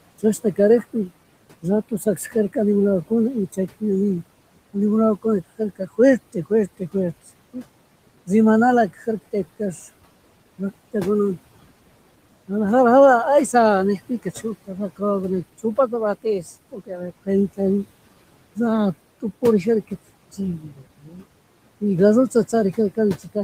chashna karakji raro shakshakjarkani y chaytik ña nini animal wawakuna kajarka juerte, juerte, juerte, rimanlakajarka chaytik karish vakitakuna jala, jala, jala ashay nikpika chuta vacawawakunaka chupata vatish puta carajo, kaymunta rato purijarka chishna y garocha charijarkanchik,